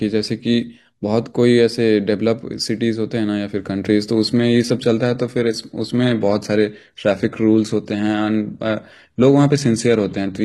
जैसे कि बहुत कोई ऐसे डेवलप सिटीज़ होते हैं ना या फिर कंट्रीज़ तो उसमें ये सब चलता है तो फिर इस उसमें बहुत सारे ट्रैफिक रूल्स होते हैं and, अ, लोग वहाँ पे सिंसियर होते हैं तो